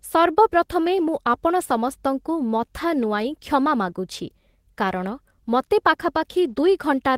ସର୍ବପ୍ରଥମେ ମୁଁ ଆପଣ ସମସ୍ତଙ୍କୁ ମଥା ନୁଆଁଇ କ୍ଷମା ମାଗୁଛି, କାରଣ ମୋତେ ପାଖାପାଖି ଦୁଇ ଘଣ୍ଟାର